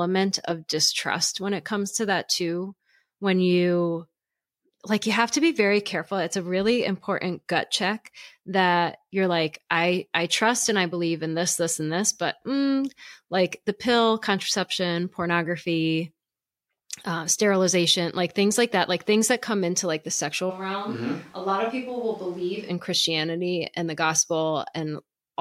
element of distrust when it comes to that too. When you like, you have to be very careful. It's a really important gut check that you're like, I, I trust and I believe in this, this, and this, but mm, like the pill, contraception, pornography, uh, sterilization, like things like that, like things that come into like the sexual realm. Mm-hmm. A lot of people will believe in Christianity and the gospel and